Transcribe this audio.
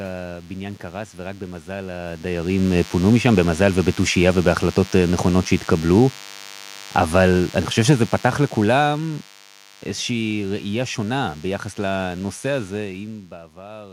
שהבניין קרס ורק במזל הדיירים אה, פונו משם, במזל ובתושייה ובהחלטות אה, נכונות שהתקבלו. אבל אני חושב שזה פתח לכולם איזושהי ראייה שונה ביחס לנושא הזה, אם בעבר